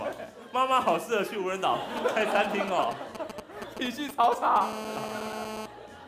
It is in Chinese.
吗？妈妈好适合去无人岛开餐厅哦。你去草场，